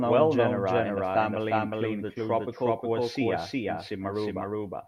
Well-known genera in the family include the tropical "Quassia" and "Simarouba".